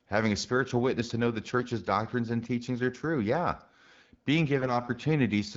Having a spiritual witness to know the church's doctrines and teachings are true. Yeah. Being given opportunities to